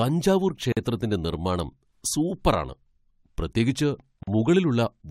തഞ്ചാവൂർ ക്ഷേത്രത്തിന്റെ നിർമ്മാണം സൂപ്പർ ആണ്, പ്രത്യേകിച്ച് മുകളിലുള്ള